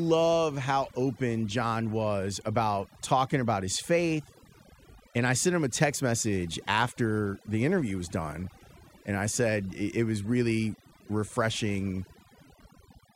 love how open John was about talking about his faith. And I sent him a text message after the interview was done. And I said it was really refreshing